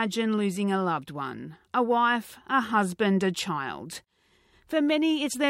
imagine losing a loved one a wife, a husband, a child. For many, it's their